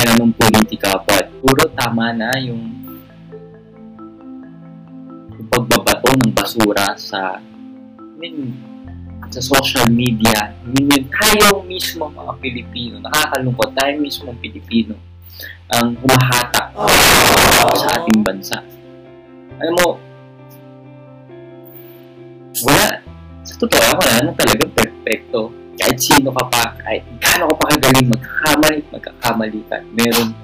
ng politika, but puro tama na yung, yung pagbabato ng basura sa, I mean, sa social media. I mean, yun, tayo mismo mga Pilipino, nakakalungkot, tayo mismo Pilipino, ang humahatak oh. pababa sa ating bansa. Alam mo, wala, sa totoo lang, wala naman talaga perfecto. Kahit sino ka pa, kahit gaano ka pa kagaling, magkakamali, magkakamali ka. Meron,